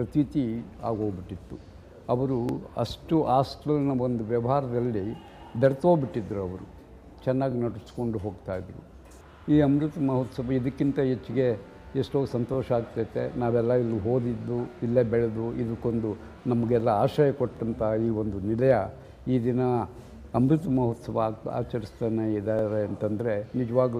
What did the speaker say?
ಪ್ರತೀತಿ ಆಗೋಗ್ಬಿಟ್ಟಿತ್ತು ಅವರು ಅಷ್ಟು ಹಾಸ್ಟೆಲ್ನ ಒಂದು ವ್ಯವಹಾರದಲ್ಲಿ ಬೆರ್ತೋಗ್ಬಿಟ್ಟಿದ್ರು ಅವರು ಚೆನ್ನಾಗಿ ನಟಿಸ್ಕೊಂಡು ಹೋಗ್ತಾಯಿದ್ರು ಈ ಅಮೃತ ಮಹೋತ್ಸವ ಇದಕ್ಕಿಂತ ಹೆಚ್ಚಿಗೆ ಎಷ್ಟೋ ಸಂತೋಷ ಆಗ್ತೈತೆ ನಾವೆಲ್ಲ ಇಲ್ಲಿ ಓದಿದ್ದು ಇಲ್ಲೇ ಬೆಳೆದು ಇದಕ್ಕೊಂದು ನಮಗೆಲ್ಲ ಆಶ್ರಯ ಕೊಟ್ಟಂಥ ಈ ಒಂದು ನಿಲಯ ಈ ದಿನ ಅಮೃತ ಮಹೋತ್ಸವ ಆಚರಿಸ್ತಾನೆ ಇದ್ದಾರೆ ಅಂತಂದರೆ ನಿಜವಾಗ್ಲೂ